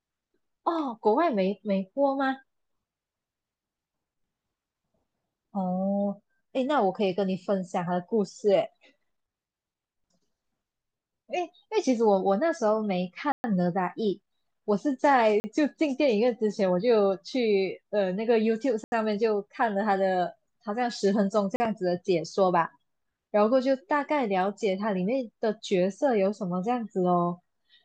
哦，国外没没播吗？哦，哎，那我可以跟你分享他的故事诶。因为因为其实我我那时候没看哪吒一，我是在就进电影院之前，我就有去呃那个 YouTube 上面就看了他的好像十分钟这样子的解说吧，然后过后就大概了解它里面的角色有什么这样子哦。